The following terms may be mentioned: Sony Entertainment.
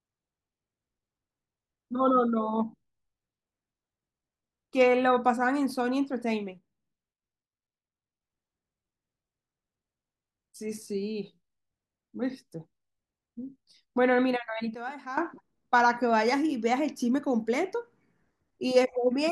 No, no, no. Que lo pasaban en Sony Entertainment. Sí, sí. Listo. Bueno, mira, Noel, te voy a dejar para que vayas y veas el chisme completo y después